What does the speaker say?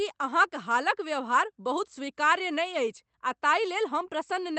अहाँक हालक व्यवहार बहुत स्वीकार्य नहि अछि आ ताहि लेल हम प्रसन्न